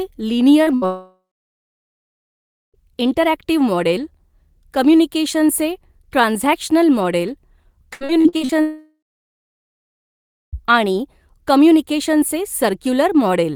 Linear model interactive model कम्युनिकेशनचे transactional model कम्युनिकेशनचे आणि कम्युनिकेशनचे सर्क्युलर मॉडेल.